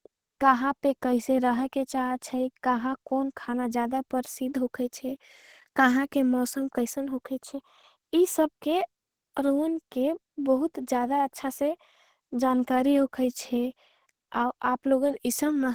लोगन इससे